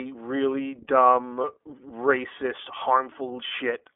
really dumb, racist, harmful shit